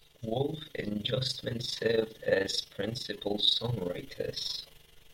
Wolf and Justman served as principal songwriters.